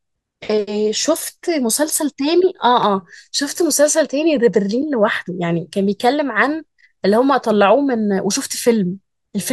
إيه، شفت مسلسل تاني اه اه شفت مسلسل تاني ده برلين لوحده يعني كان بيتكلم عن اللي هم طلعوه من وشفت فيلم الفيلم